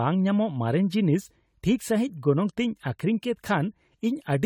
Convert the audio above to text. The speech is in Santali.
ᱵᱟᱝ ᱧᱟᱢᱚᱜ ᱢᱟᱨᱮᱱ ᱡᱤᱱᱤᱥ ᱴᱷᱤᱠ ᱥᱟᱹᱦᱤᱡ ᱜᱚᱱᱚᱝ ᱛᱮᱧ ᱟᱹᱠᱷᱨᱤᱧ ᱠᱮᱫ ᱠᱷᱟᱱ ᱤᱧ ᱟᱹᱰᱤᱧ